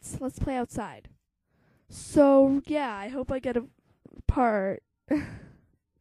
let's play outside. So yeah, I hope I get a part. I